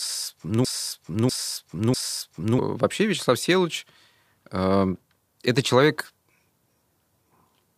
вообще Вячеслав Селович э, эм, это человек